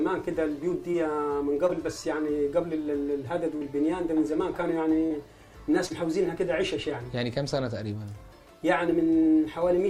زمان كده البيوت دي آه، من قبل بس يعني قبل الهدد والبنيان ده من زمان كانوا يعني الناس محوزينها كده عشش يعني يعني كم سنة تقريبا؟ يعني من حوالي 100